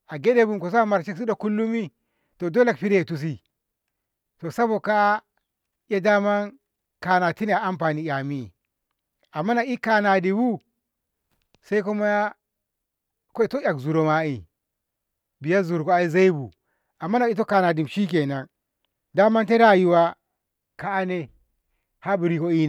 a gedebu kusa marshe kullummi to dole ko firetu si to sabokaa eh daman kanadi amfani yami amma eh kanadi saiko moya iko ekzuroma'i, biya zurkoma ai zaibu amma nako iko kanadi shikenan damante rayuwa kaane habri ko ina